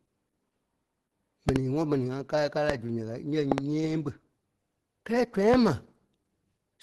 M̀ɛnii ŋɔ́ mɛni ŋá káai la zui ǹya ká tí, ńyɛ̃ nyɛ̃́ɛ ɓe. Kɛ́lɛ tɔ̃yâ ma,